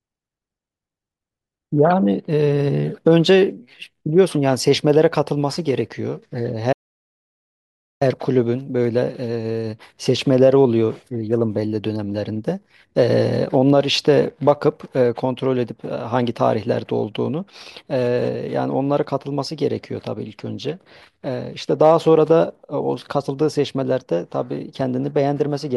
Yani e, önce biliyorsun yani seçmelere katılması gerekiyor. E, her her kulübün böyle e, seçmeleri oluyor e, yılın belli dönemlerinde. E, onlar işte bakıp e, kontrol edip e, hangi tarihlerde olduğunu e, yani onlara katılması gerekiyor tabii ilk önce. E, işte daha sonra da e, o katıldığı seçmelerde tabii kendini beğendirmesi